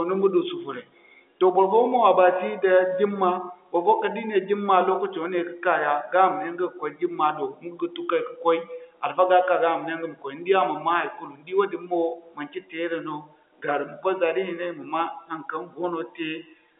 ni ma du sufuray. Tob barfoyaŋ mo a basi nda Jumaa, barfo kala da i ne Jumaa lokaco ne ga ka yaa ga a ma ne ɲga ga koy Jumaa do. Ɲga ga tun kay ka koy, alfaga ka ga ama ne ɲga ma koy ni di a man ma haikulu, ni di wadin mo manci teera no kaarum koy za da hinay ma ma haŋkaŋ goono tey